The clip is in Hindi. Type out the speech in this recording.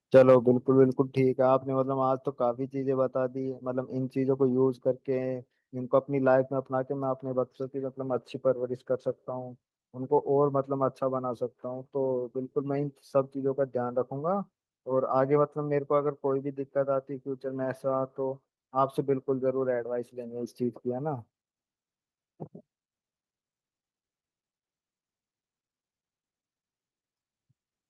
चलो बिल्कुल बिल्कुल ठीक है आपने मतलब आज तो काफी चीजें बता दी मतलब इन चीजों को यूज करके इनको अपनी लाइफ में अपना के मैं अपने बच्चों की मतलब अच्छी परवरिश कर सकता हूँ उनको और मतलब अच्छा बना सकता हूँ तो बिल्कुल मैं इन सब चीजों का ध्यान रखूंगा और आगे मतलब मेरे को अगर कोई भी दिक्कत आती फ्यूचर में ऐसा तो आपसे बिल्कुल जरूर एडवाइस लेंगे इस चीज की है ना